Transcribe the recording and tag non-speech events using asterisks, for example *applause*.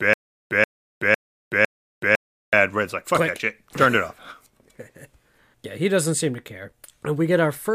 bad. Red's like, fuck that shit. Turned it off. *laughs* yeah, he doesn't seem to care. And we get our